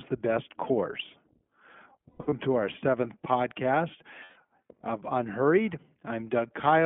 the best course? Welcome to our seventh podcast of Unhurried. I'm Doug Kyle,